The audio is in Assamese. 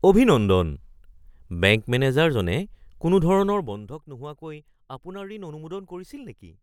অভিনন্দন! বেংক মেনেজাৰজনে কোনোধৰণৰ বন্ধক নোহোৱাকৈ আপোনাৰ ঋণ অনুমোদন কৰিছিল নেকি?